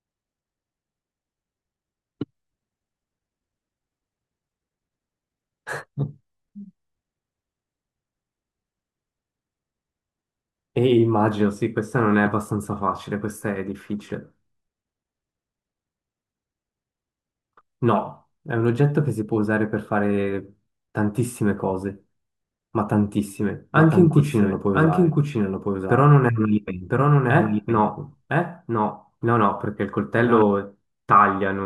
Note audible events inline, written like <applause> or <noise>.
<laughs> E immagino, sì, questa non è abbastanza facile, questa è difficile. No, è un oggetto che si può usare per fare tantissime cose, ma tantissime. Anche in cucina lo puoi usare, però non è un Mm. alimento. Eh? No, no, no, perché il coltello taglia, non